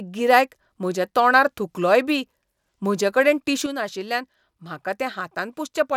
एक गिरायक म्हज्या तोंडार थुकलोय बी. म्हजेकडेन टिश्यू नाशिल्ल्यान म्हाका तें हातान पुसचें